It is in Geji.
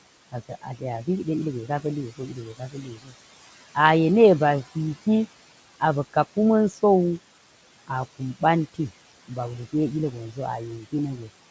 ba za̱k atli a hwiɗe ilgwe ka pa̱li wu ka̱ wu ilgwe ka pa̱li wu ka̱ wu, a yene ba hwiki a ba̱ka kuma̱n so wu, a kum ɓanti ba̱ba wulke ilgon so a yen ki na̱ gwel,